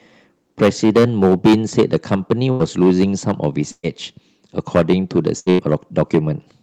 President Mo Bin said the company was losing some of its edge according to the same document